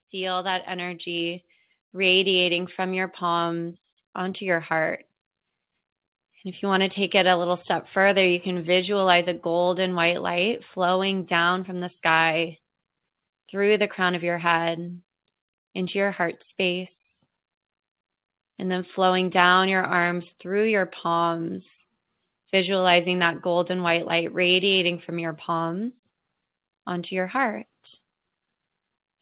feel that energy radiating from your palms onto your heart. And if you want to take it a little step further, you can visualize a golden white light flowing down from the sky through the crown of your head into your heart space, and then flowing down your arms through your palms, visualizing that golden white light radiating from your palms onto your heart.